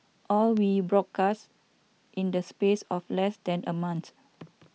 all we broadcast in the space of less than a month